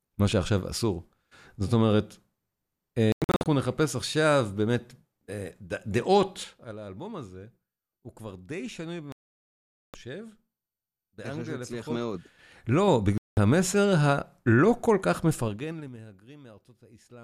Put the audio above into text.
מה שעכשיו אסור. זאת אומרת, אה, אם אנחנו נחפש עכשיו באמת אה, דעות על האלבום הזה, הוא כבר די שנוי חושב. באנגליה לפחות. איך זה שהוא מאוד. לא, בגלל המסר הלא כל כך מפרגן למהגרים מארצות האסלאם